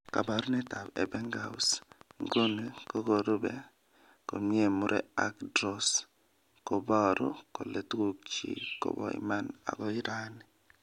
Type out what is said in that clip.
Kabarunetab Ebbingaus nguni kokorubee komie Murre ak Dros, kobaru kole tugukchi kobo iman akoi raini